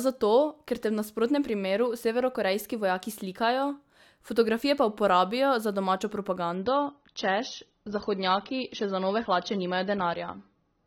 zato, ker te v nasprotnem primeru severnokorejski vojaki slikajo, fotografije pa uporabijo za domačo propagando, češ, zahodnjaki še za nove hlače nimajo denarja!